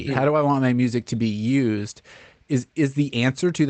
yeah. how do i want my music to be used is is the answer to